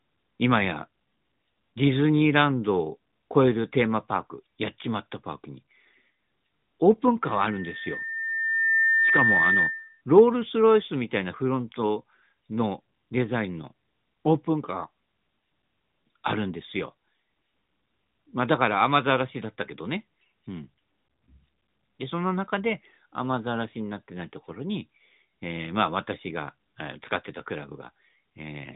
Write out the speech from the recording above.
今や、ディズニーランドを超えるテーマパーク、やっちまったパークに、オープンカーはあるんですよ。しかも、あの、ロールスロイスみたいなフロントのデザインのオープンカー。あるんですよ。まあ、だから雨ざらしだったけどね。うん。で、その中で雨ざらしになってないところに、えー、まあ私が、えー、使ってたクラブが、え